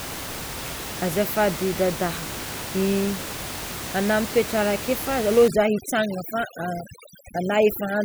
Azafady dadaha ana mipetrara ake fa alô zah hitsangana fa ana efa